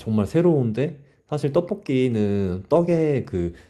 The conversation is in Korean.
정말 새로운데? 사실 떡볶이는 떡에 그,